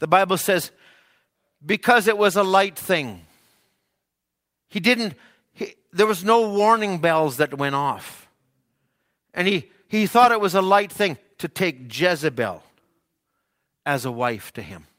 the Bible says, because it was a light thing. He didn't, he, there was no warning bells that went off. And he, he thought it was a light thing to take Jezebel as a wife to him.